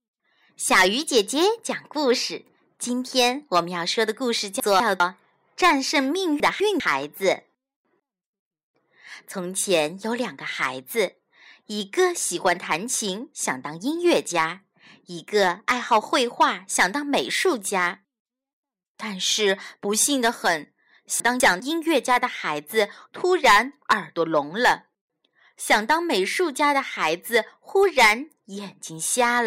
小鱼姐姐讲故事。今天我们要说的故事叫做《战胜命运的孩子》。从前有两个孩子，一个喜欢弹琴，想当音乐家；一个爱好绘画，想当美术家。但是不幸的很，想当音乐家的孩子突然耳朵聋了，想当美术家的孩子忽然眼睛瞎